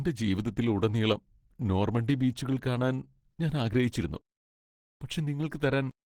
ജീവിതത്തിലുടനീളം നോർമണ്ടി ബീച്ചുകൾ കാണാൻ ഞാൻ ആഗ്രഹിച്ചിരുന്നു, പക്ഷേ നിങ്ങൾക്ക് തരാൻ